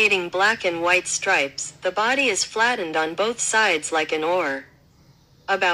black and white stripes, the body is flattened on both sides like an oar. About